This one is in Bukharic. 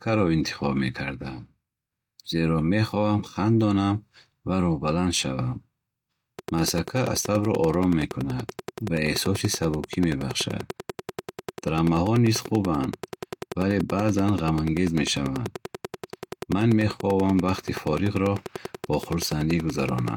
интихоб мекардам, зеро мехоҳам хандонам ва рӯҳбаланд шавам. Мазҳака асабро ором мекунад ва эҳсоси сабукӣ мебахшад. Драмаҳо низ хубанд, вале баъзан ғамангез мешаванд. Ман мехоҳам вақти фориғро бо хурсандӣ гузаронам.